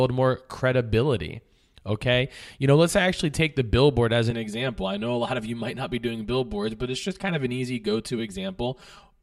more credibility. Okay. You know, let's actually take the billboard as an example. I know a lot of you might not be doing billboards, but it's just kind of an easy go to example